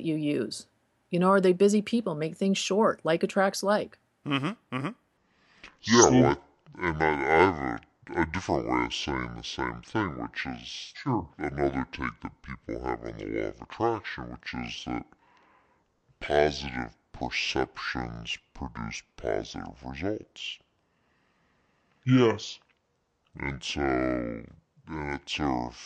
you use you know are they busy people make things short like attracts like mm-hmm, mm-hmm. Yeah, so, well, I, and I, I have a, a, different way of saying the same thing, which is sure. another take that people have on the law of attraction, which is that positive perceptions produce positive results. Yes. And so, and it's sort